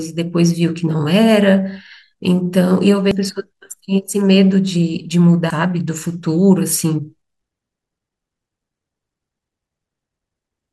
e depois viu que não era. Então, e eu vejo pessoas têm esse medo de, de mudar, sabe? Do futuro, assim.